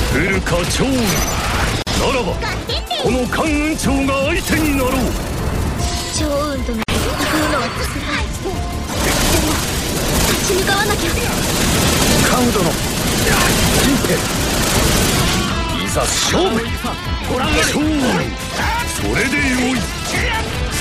来るか趙雲ならばこの関雲長が相手になろう趙雲との戦うのはつらいでも立ち向かわなきゃ関殿金兵いざ勝負趙雲それでよい